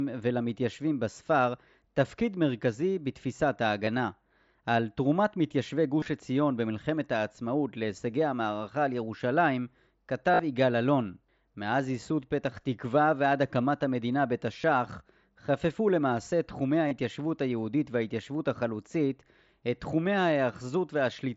ולמתיישבים בספר תפקיד מרכזי בתפיסת ההגנה. על תרומת מתיישבי גוש עציון במלחמת העצמאות להישגי המערכה על ירושלים, כתב יגאל אלון. מאז ייסוד פתח תקווה ועד הקמת המדינה בתש"ח, חפפו למעשה תחומי ההתיישבות היהודית וההתיישבות החלוצית את תחומי ההיאחזות והשליטה